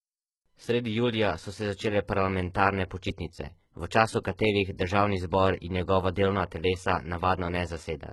Sredi julija so se začele parlamentarne počitnice, v času katerih državni zbor in njegova delovna telesa navadno ne zasedajo.